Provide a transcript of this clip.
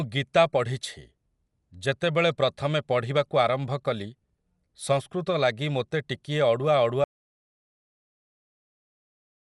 ଗୀତା ପଢ଼ିଛି । ଯେତେବେଳେ ପ୍ରଥମେ ପଢ଼ିବାକୁ ଆରମ୍ଭ କଲି, ସଂସ୍କୃତ ଲାଗି ମୋତେ ଟିକିଏ ଅଡ଼ୁଆ ଅଡ଼ୁଆ ଲାଗୁନଥିଲା